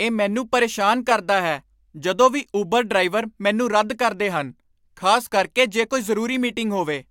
ਇਹ ਮੈਨੂੰ ਪਰੇਸ਼ਾਨ ਕਰਦਾ ਹੈ ਜਦੋਂ ਵੀ ਉਬਰ ਡਰਾਈਵਰ ਮੈਨੂੰ ਰੱਦ ਕਰਦੇ ਹਨ ਖ਼ਾਸ ਕਰਕੇ ਜੇ ਕੋਈ ਜ਼ਰੂਰੀ ਮੀਟਿੰਗ ਹੋਵੇ।